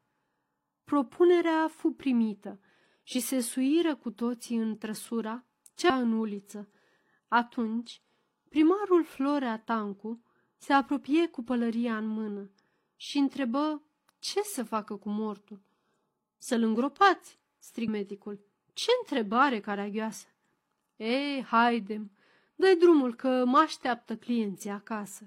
Propunerea fu primită și se suiră cu toții în trăsura ce în uliță. Atunci, Primarul Florea Tancu se apropie cu pălăria în mână și întrebă ce să facă cu mortul. Să-l îngropați, strigă medicul. Ce întrebare caragioasă! Ei, eh, haidem, dă drumul că mă așteaptă clienții acasă.